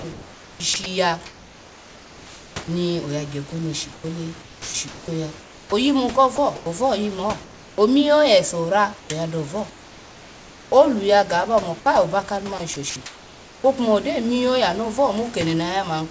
ishi ya no yagya koneshi ko le shoshi ko yoya, oyimu kovu ovu ya yimuho omiyo oye ese ora oya dovk olu yaga aba mo kal oba kanu ma shoshi kokuma omiyo oye anovu mo kede no yaya ma